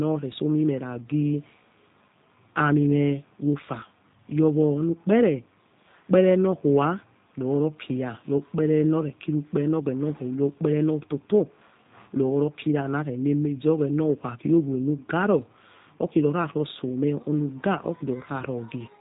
reso mimenagi amime ofe yowo onukpere wkpereno kuwa rorokira, youkpere morekiru, kpere nog horoghena reyor norokira ameze agheng oku khakiave nugaro o kirora rosome ony ga okirovarogie